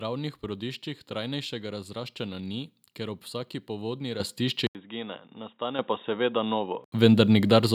naravnih prodiščih trajnejšega razraščanja ni, ker ob vsaki povodnji rastišče izgine, nastane pa seveda novo, vendar nikdar